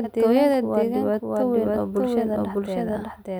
Xatooyada digaaggu waa dhibaato weyn oo bulshada dhexdeeda